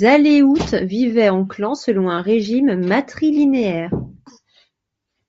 Aléoutes vivaient en clans selon un régime matrilinéaire.